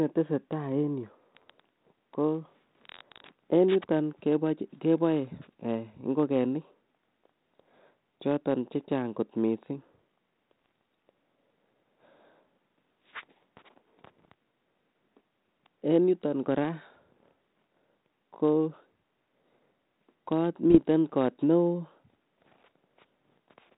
netesetai en yuu ko en yuton keboe eeh ngogenik choton chechang kot mising, en yuton kora ko komiten koot neoo